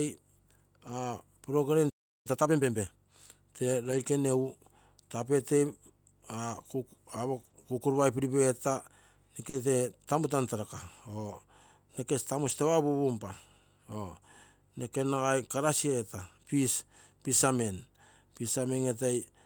program redi etamo egu kukunopai prepare eeta noke tee tamoe tantarakainoke tamu store upupumainoke glass eeta fisherman eetoi